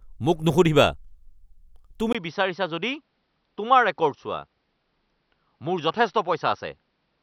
মোক নুসুধিবা। তুমি বিচাৰিছা যদি তোমাৰ ৰেকৰ্ড চোৱা। মোৰ যথেষ্ট পইচা আছে।